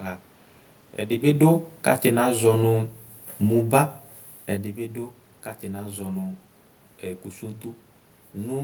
ɛdibidʋ katsi nazɔ nʋ moba ɛdibi dʋ katsi nazɔ nʋ ɛkʋsoto nʋ